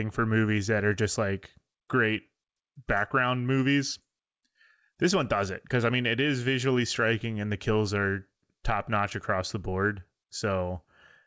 for movies that are just like great background movies. This one does it because I mean it is visually striking and the kills are top notch across the board. So